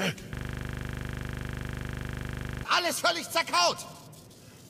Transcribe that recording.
alles völlig zerkaut!